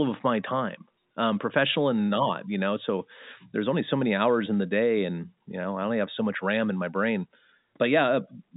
of my time, um, professional and not. You know, so there's only so many hours in the day, and you know, I only have so much RAM in my brain but yeah, uh,